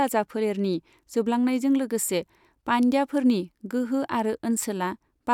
राजाफोलेरनि जोबलांनायजों लोगोसे, पान्ड्याफोरनि गोहो आरो ओनसोला